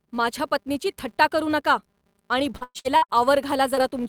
माझ्या पत्नीची थट्टा करू नका! आणि भाषेला आवर घाला जरा